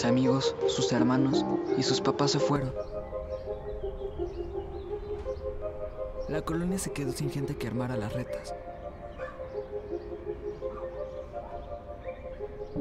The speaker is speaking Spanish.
amigos, sus hermanos y sus papás se fueron. La colonia se quedó sin gente que armara las retas.